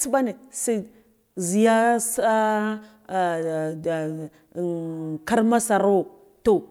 tsiɓine se ziya kar masuro toh